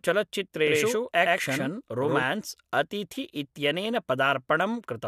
तेलुगुचलच्चित्रेषु action romance अतिथि इत्यनेन पदार्पणं कृतवान्